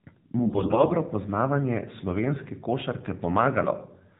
Mu bo dobro poznavanje slovenske košarke pomagalo?